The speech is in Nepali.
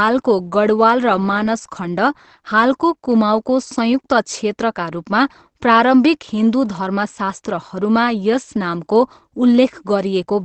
हालको गढवाल र मानसखण्ड, हालको कुमाऊँको संयुक्त क्षेत्रका रूपमा प्रारम्भिक हिन्दु धर्मशास्त्रहरूमा यस नामको उल्लेख गरिएको